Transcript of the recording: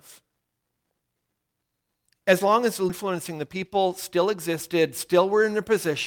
as long as the influencing the people still existed, still were in their positions,